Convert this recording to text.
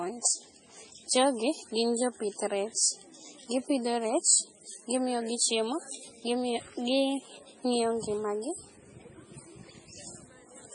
pond jogi gin jopith rech. Gipidho rech gimiyogi chiemo ging'iyo gi ng'iyo ngimagi.